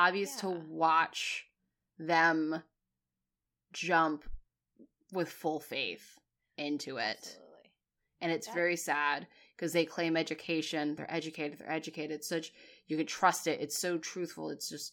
obvious yeah. to watch them jump with full faith into it. Absolutely. And it's yeah. very sad because they claim education, they're educated, they're educated, such you can trust it. It's so truthful. It's just